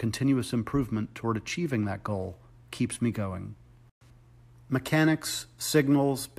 continuous improvement toward achieving that goal keeps me going. Mechanics, signals,